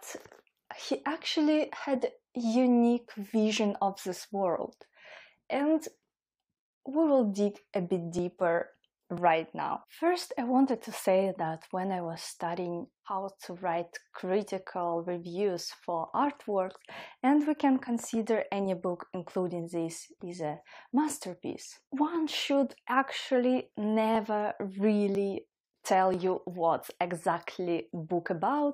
he actually had a unique vision of this world. And we will dig a bit deeper right now. First, I wanted to say that when I was studying how to write critical reviews for artworks, and we can consider any book, including this, is a masterpiece, one should actually never really tell you what exactly book about